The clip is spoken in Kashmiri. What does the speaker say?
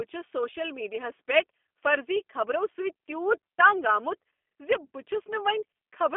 بہٕ چھس سوشل میڈیاہس پیٹھ فرضی خبرو سۭتۍ تیوٗت تنٛگ آمت ز بہٕ چھس نہٕ وۄنۍ خبرے